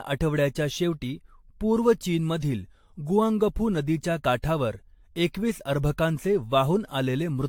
आठवड्याच्या शेवटी, पूर्व चीनमधील गुआंगफू नदीच्या काठावर एकवीस अर्भकांचे वाहून आलेले